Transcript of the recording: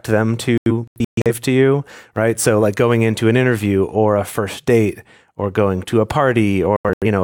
them to behave to you, right? So, like going into an interview or a first date or going to a party or you know